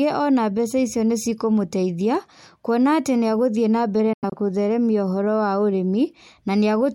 ona mbeca icio nicikũmũteithia, kuona atĩ nĩagũthiĩ na mbere na gũtheremia ũhoro wa ũrĩmi, na nĩagũtwĩka